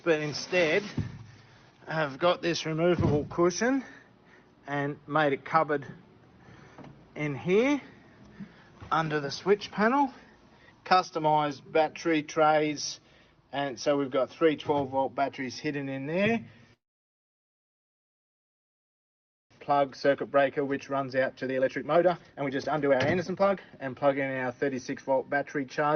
but instead I've got this removable cushion and made a cupboard in here under the switch panel. Customized battery trays, and so we've got three 12 volt batteries hidden in there plug circuit breaker which runs out to the electric motor and we just undo our Anderson plug and plug in our 36 volt battery charger